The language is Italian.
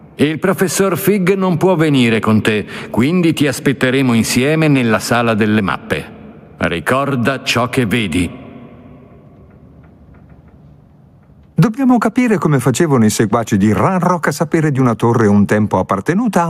Il professor Fig non può venire con te, quindi ti aspetteremo insieme nella sala delle mappe. Ricorda ciò che vedi. Dobbiamo capire come facevano i seguaci di Ranrock a sapere di una torre un tempo appartenuta a